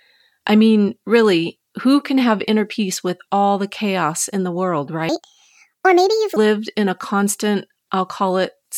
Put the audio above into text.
I mean, really, who can have inner peace with all the chaos in the world, right? Or maybe you've lived in a constant, I'll call it